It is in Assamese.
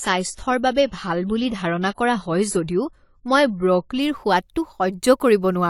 স্বাস্থ্যৰ বাবে ভাল বুলি ধাৰণা কৰা হয় যদিও মই ব্ৰ'কলিৰ সোৱাদটো সহ্য কৰিব